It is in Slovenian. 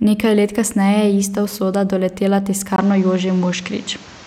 Nekaj let kasneje je ista usoda doletela Tiskarno Jože Moškrič.